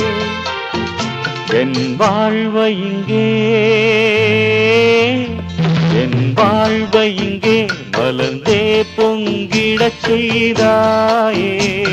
என் வாழ்வை இங்கே என் வாழ்வை இங்கே மலர்ந்தே பொங்கிடச் செய்தாயே